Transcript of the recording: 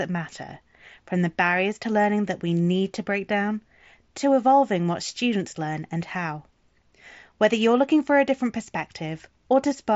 that matter, from the barriers to learning that we need to break down, to evolving what students learn and how. Whether you're looking for a different perspective or to spark